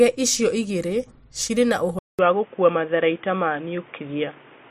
ĩcio igĩrĩ cire na ũhoti wa gũkũa matharaita ma nĩũklia